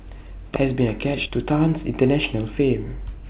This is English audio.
but has been A catch to Tan's International fame